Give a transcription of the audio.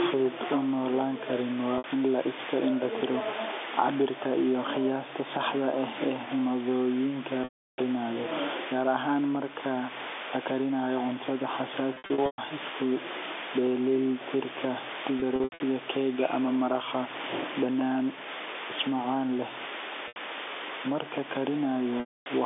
fudud u noolaan karin waa in la iska indha-tiro cabbirka iyo qiyaasta saxda ah ee maaddooyinka karinayo, gaar ahaan marka la karinayo cuntooyin xasaasi u ah isku-dheellitirka sida rootiga, keega, ama maraqa dhanaan smacaan leh. Sida aan u isticmaalo: Markaan karinayo,